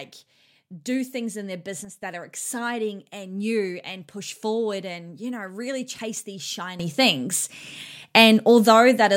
do things in their business that are exciting and new and push forward and, you know, really chase these shiny things. And although that